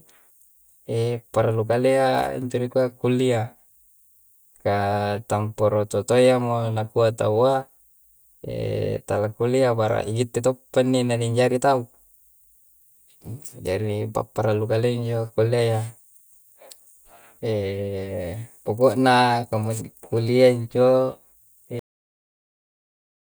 e parallu kalea' intu rikua akkullia. Ka tamporo tutoayya mo na kua taua, talakkulia, bara' igitte toppa inni naninjari tau. Jari papparallu kalea njo kulliayya. poko'na kamunni kulliayya njo